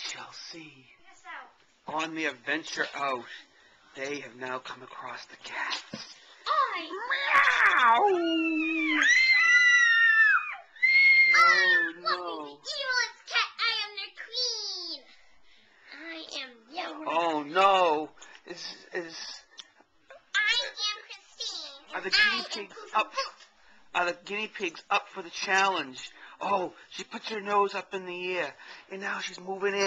shall see. On the adventure out, they have now come across the cats. I... Meow! Are the guinea pigs up? Are the guinea pigs up for the challenge? Oh, she puts her nose up in the air, and now she's moving